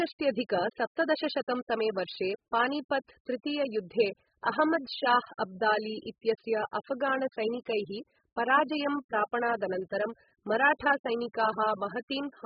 एकषष्ट्यधिक सप्तदशशतं तमे वर्षे पानीपत तृतीययुद्धे अहमदशाह अब्दाली इत्यस्य अफगाणसैनिकैः पराजयं प्रापणादनन्तरं मराठा सैनिकाः महतीं